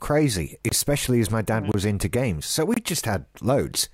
crazy, especially as my dad mm-hmm. was into games. So we just had loads,